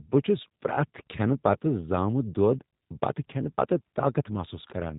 بہٕ چھس پریٚتھ كھینہٕ پتہٕ زامٗت دۄد بتہٕ کھینہٕ پتہٕ طاقت محسوس کران۔